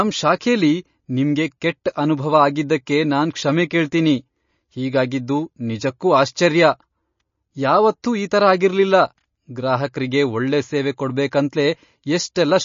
ನಮ್ ಶಾಖೆಲಿ ನಿಮ್ಗೆ ಕೆಟ್ಟ್ ಅನುಭವ ಆಗಿದ್ದಕ್ಕೆ ನಾನ್ ಕ್ಷಮೆ ಕೇಳ್ತೀನಿ. ಹೀಗಾಗಿದ್ದು ನಿಜಕ್ಕೂ ಆಶ್ಚರ್ಯ! ಯಾವತ್ತೂ ಈ ಥರ ಆಗಿರ್ಲಿಲ್ಲ. ಗ್ರಾಹಕ್ರಿಗೆ ಒಳ್ಳೆ ಸೇವೆ ಕೊಡ್ಬೇಕಂತ್ಲೇ ಎಷ್ಟೆಲ್ಲ